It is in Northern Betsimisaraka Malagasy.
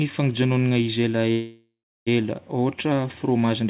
ny fampijanonana izy elaela. Ohatra frômazy